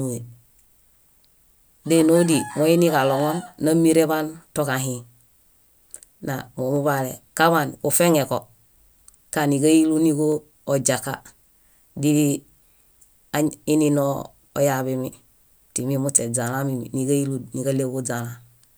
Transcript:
énoe. Dénodi moiniġaɭo ŋon? Námireḃaan toġahĩ. Na móo muḃale. Kaḃaan kufeŋeko, kániġailuniġo oźiaka, dílii inino oyaḃimi, timi muśe źalã mími níġailu, níġaɭeġu źalã.